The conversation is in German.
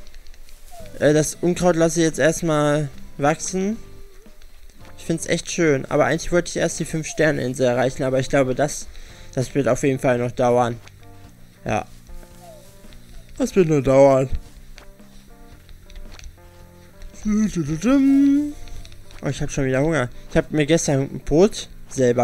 Äh, das Unkraut lasse ich jetzt erstmal wachsen. Ich finde es echt schön. Aber eigentlich wollte ich erst die 5-Sterne-Insel erreichen, aber ich glaube, das, das wird auf jeden Fall noch dauern. Ja. Das wird nur dauern. Oh, ich habe schon wieder Hunger. Ich habe mir gestern ein Brot selber